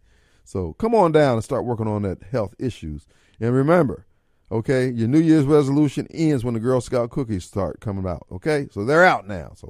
So come on down and start working on that health issues. And remember, okay, your New Year's resolution ends when the Girl Scout cookies start coming out. Okay, so they're out now. So